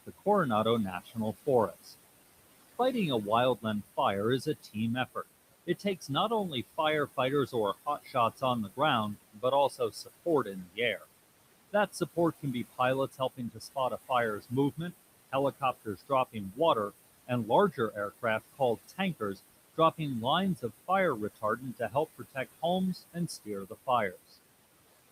the Coronado National Forest. Fighting a wildland fire is a team effort. It takes not only firefighters or hotshots on the ground, but also support in the air. That support can be pilots helping to spot a fire's movement, helicopters dropping water, and larger aircraft called tankers dropping lines of fire retardant to help protect homes and steer the fires.